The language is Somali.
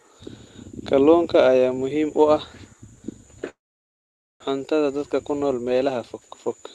Kalluunka ayaa muhiim u ah cuntada dadka ku nool meelaha fogfog.